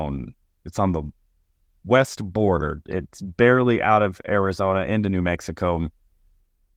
It's on the west border, it's barely out of Arizona into New Mexico.